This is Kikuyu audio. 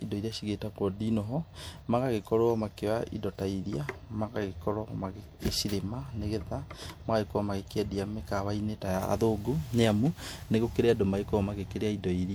indo ciĩtagwo ndinoho, magagĩkorwo makĩoya indo ta iria magagĩkoro magĩcirĩma nĩgetha magagĩkorwo makĩendia mĩkawainĩ ta ya athũngũ nĩamu ,nĩgũkĩrĩ andũ magĩkĩrĩa indo iria,